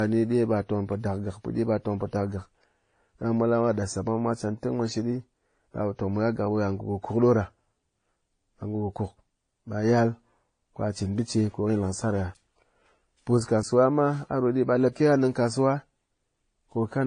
ghá ni ɗɨr be ghá tong po dak gak putdi be ghá tong po dak gak, ɗang mol ghá mwa kɨ ɗap sap dang mwa chan tɨng mwa nshɨt be ghá po tong meghá gak be ghá ngo kukuk ɗoɗa, ghá ngo kúkúk, ɓe ghá yal ko ghá chɨn bɨce ko kɨne lang sar ghá, pus kasuwa ma ghá rot be ghá lep keghá néng kasuwa ko kandá